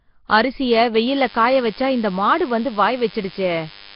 அரிசிய வெய்யில்ல காய வெச்சா இந்த மாடு வந்து வாய் வெச்சுடுச்சே.